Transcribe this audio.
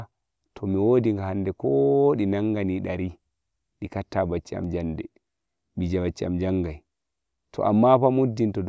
a'a mi itti bafe a'a mi waddi gene sai dai dole sai a hauti sa'i wurtaki bawo gelle sai a nduri dum hanjum yidi hakkilaneki to amma bewa ko ngirrumi dum hanum bewa am jon mi wawai tunda ai ndiyam fi wurtatako wuro sai dai mi wadda bafe mi wadda gene mi wadai ka hokkuki dum to amma fa